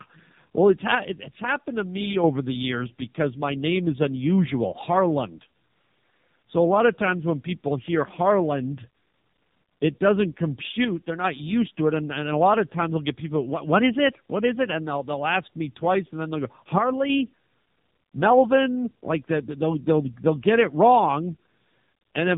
well, it's, ha- it's happened to me over the years because my name is unusual Harland. So a lot of times when people hear Harland, it doesn't compute. They're not used to it. And, and a lot of times I'll get people, what, what is it? What is it? And they'll, they'll ask me twice and then they'll go, Harley? Melvin? Like the, the, they'll, they'll, they'll get it wrong. And then